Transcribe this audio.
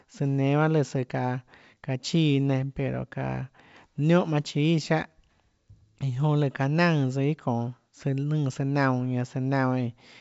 søã nénâ bahâ lùã lùã çaã çaã chiã iã nenã pero çaã niónhã manã chíâ iã siáhã iã jonã lùã çaã naùnã tsøã iâ çonå søã lùnã søã naunå ñanã eínã